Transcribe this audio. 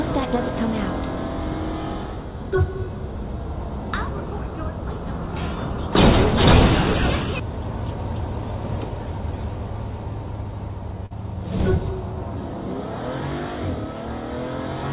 hope that doesn't come out.